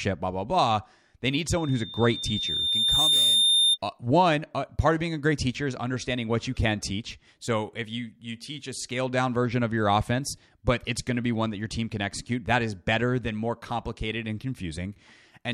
ownership, blah, blah, blah. They need someone who's a great teacher who can come yeah. in, uh, one uh, part of being a great teacher is understanding what you can teach so if you you teach a scaled down version of your offense but it's going to be one that your team can execute that is better than more complicated and confusing and